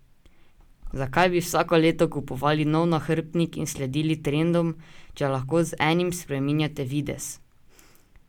Zakaj bi vsako leto kupovali nov nahrbtnik in sledili trendom, če lahko z enim spreminjate videz?